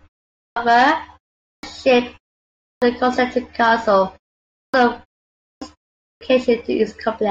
However, relationship the concentric castle other forms of fortification is complex.